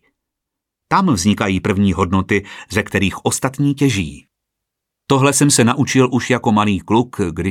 Tam vznikají první hodnoty, ze kterých ostatní těží. Tohle jsem se naučil už jako malý kluk, když